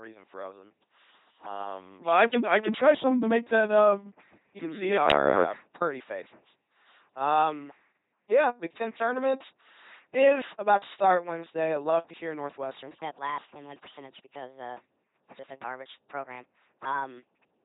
reason frozen. Um, well, I can I can try something to make that. Uh, you can see our uh, Purdy faces. Um, yeah, Big Ten tournament is about to start Wednesday. I'd love to hear Northwestern's dead last in win percentage because uh, they're just a garbage program. Um,